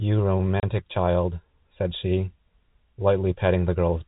"You romantic child," said she, lightly patting the girl's